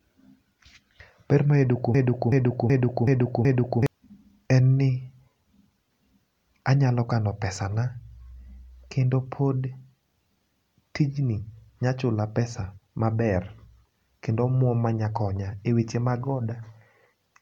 Ber mayudo kuom en ni anyalo kano pesa na kendo pod tijni nya chula pesa maber kendo omwom manya konya e weche mag oda ,